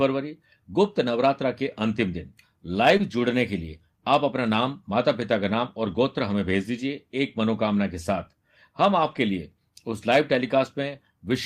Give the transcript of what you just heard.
फरवरी गुप्त नवरात्रा के अंतिम दिन लाइव जुड़ने के लिए आप अपना नाम माता पिता का नाम और गोत्र हमें भेज दीजिए एक मनोकामना के साथ हम आपके लिए उस लाइव टेलीकास्ट में